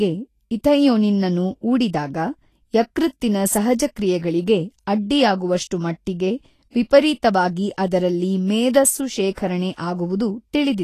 ಇಥೈಯೊನಿನ್ನನ್ನು ಊಡಿದಾಗ ಯಕೃತ್ತಿನ ಸಹಜಕ್ರಿಯೆಗಳಿಗೆ ಅಡ್ಡಿಯಾಗುವಷ್ಟು ಮಟ್ಟಿಗೆ ವಿಪರೀತವಾಗಿ ಅದರಲ್ಲಿ ಮೇದಸ್ಸು ಶೇಖರಣೆ ಆಗುವುದು ತಿಳಿದಿದೆ.